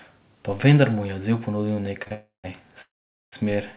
Pa vendar mu je odziv ponudil nekaj, smer,